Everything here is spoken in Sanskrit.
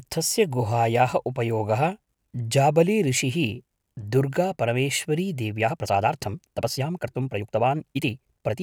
गुहायाः उपयोगः जाबलीऋषिः दुर्गापरमेश्वरिदेव्याः प्रसादार्थं तपस्यां कर्तुं प्रयुक्तवान् इति